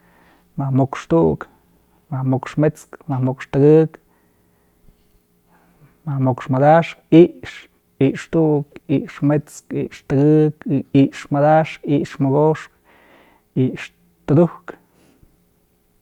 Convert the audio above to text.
majk mo'ox tu'uk, majk mo'ox met´skë, majk mo'ox tëkëk, majk mo'ox madaxkë, i'ixë, i'ixë tu'uk, i'ixë met'skë, i'ixë tëkëk, i'ixë madaxkë, i'ixë mogoxkë, i'ixë tudujkë.